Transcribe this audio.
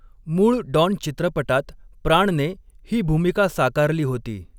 मूळ 'डॉन' चित्रपटात प्राणने ही भूमिका साकारली होती.